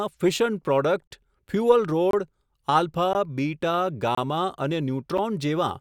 fission product, fuel rod, alpha, beta, gamma, અને neutron જેવાં,